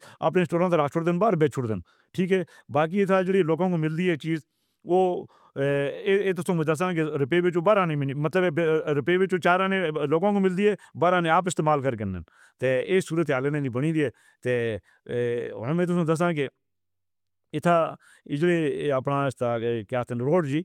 اپنے سٹور پر رکھ دینا، باہر بیچ دینا ٹھیک ہے۔ باقی جو لوگوں کو ملتی ہے، چیز وہ تو روپے بھرنے کی مطلب روپے۔ خیال دیگر لوگوں کو ملتی ہے۔ بارے میں آپ استعمال کر سکتے ہیں۔ یہ صورت تو آپ کی بولی ہے کہ ہمیں تو اتنا ہی۔ اِدھر اپنا روڈ جی